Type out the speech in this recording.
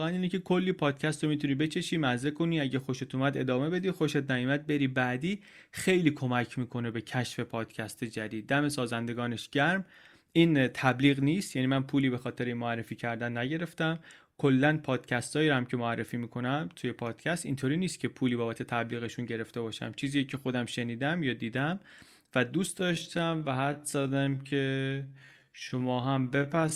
اینه که کلی پادکست رو میتونی بچشی مزه کنی اگه خوشت اومد ادامه بدی خوشت نیومد بری بعدی خیلی کمک میکنه به کشف پادکست جدید دم سازندگانش گرم این تبلیغ نیست یعنی من پولی به خاطر معرفی کردن نگرفتم کلا پادکستایی هم که معرفی میکنم توی پادکست اینطوری نیست که پولی بابت تبلیغشون گرفته باشم چیزی که خودم شنیدم یا دیدم و دوست داشتم و حد زدم که شما هم